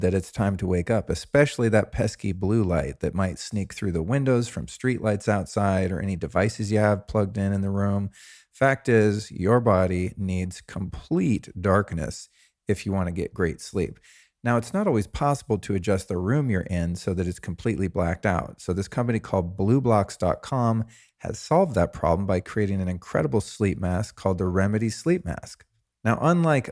that it's time to wake up, especially that pesky blue light that might sneak through the windows from streetlights outside or any devices you have plugged in in the room. Fact is, your body needs complete darkness if you want to get great sleep. Now, it's not always possible to adjust the room you're in so that it's completely blacked out. So, this company called BLUblox.com has solved that problem by creating an incredible sleep mask called the Remedy Sleep Mask. Now, unlike